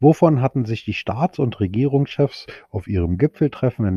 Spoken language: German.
Wovon hatten sich die Staats- und Regierungschefs auf ihrem Gipfeltreffen in